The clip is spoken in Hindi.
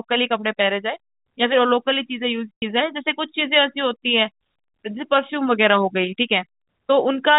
लोकली कपड़े पहने जाए या फिर लोकली चीजें यूज की जाए जैसे कुछ चीजें ऐसी होती है जैसे परफ्यूम वगैरह हो गई ठीक है तो उनका